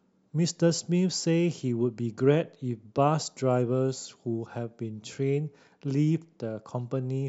Mister Smith say he would be glad if bus drivers who have been trained leave the company